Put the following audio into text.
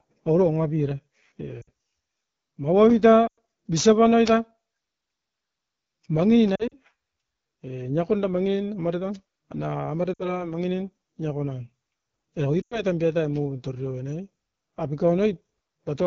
oiro nuapira, e makawa tuita bisap anoita manin nai e niakonda mangin amarita na amere manginim niako nan. Era uirupaitan doitai mou ibotororen nai apika noit batu